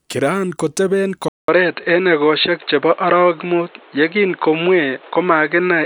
Kiran koteben korgoret en egosiek chebo arawek mut ye kin komwei komakinai